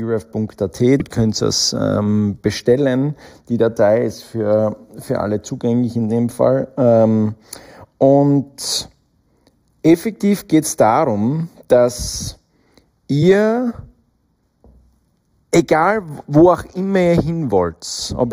uref.at. Dort könnt ihr es ähm, bestellen. Die Datei ist für, für alle zugänglich in dem Fall. Und effektiv geht es darum, dass ihr egal wo auch immer ihr hin wollt, ob